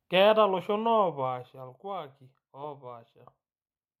Keeta loshon oopaasha ilkuaaki oopaasha